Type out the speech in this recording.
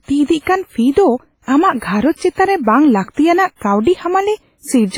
ᱤᱫᱤᱜ ᱠᱟᱱ ᱯᱷᱤ ᱫᱚ ᱟᱢᱟᱜ ᱜᱷᱟᱨᱚᱸᱡᱽ ᱪᱮᱛᱟᱱ ᱵᱟᱝᱼᱞᱟᱹᱛᱤᱭᱟᱱᱟᱜ ᱠᱟᱹᱣᱰᱤ ᱦᱟᱢᱟᱞ ᱮ ᱥᱤᱨᱡᱟᱹᱣ